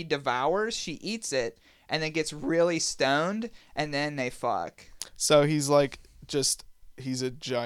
devours, she eats it, and then gets really stoned, and then they fuck. So he's like just he's a giant